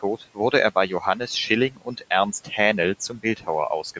Tod wurde er bei Johannes Schilling und Ernst Hähnel zum Bildhauer